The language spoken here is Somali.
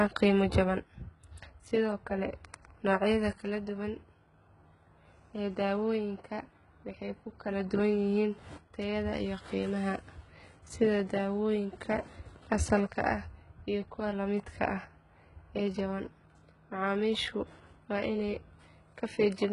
qiimo jaban. Sidoo kale noocyada kala duwan ee daawooyinka waxay ku kala duwan yihiin tayada iyo qiimaha, sida daawooyinka asalka ah iyo kuwa la midka ah ee jaban. Macaamiishu waa inay ka